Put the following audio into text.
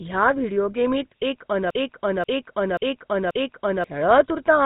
ह्या व्हिडियो गेमींत एक अनपेक्षीत खेळत उरतां